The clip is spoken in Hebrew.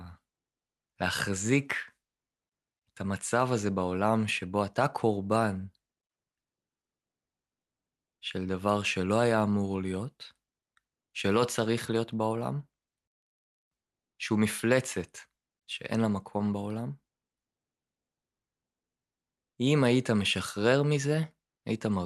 להחזיק את המצב הזה בעולם שבו אתה קורבן של דבר שלא היה אמור להיות, שלא צריך להיות בעולם, שהוא מפלצת שאין לה מקום בעולם. אם היית משחרר מזה, היית